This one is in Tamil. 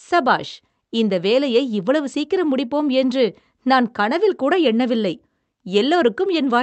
சபாஷ்! இந்த வேலையை இவ்வளவு சீக்கிரம் முடிப்போம் என்று நான் கனவில் கூட எண்ணவில்லை, எல்லோருக்கும் என்